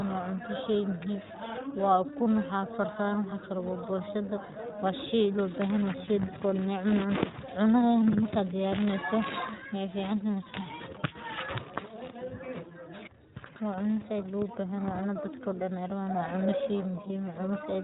si ay cuntadu u noqoto mid caafimaad leh isla markaana dhadhan fiican leh. Waxaa muhiim ah in la hubiyo in wax kasta oo la isticmaalayo ay yihiin kuwo nadiif ah oo aan waxyeello u geysan karin caafimaadka. Habka karinta sidoo kale wuxuu door weyn ka ciyaaraa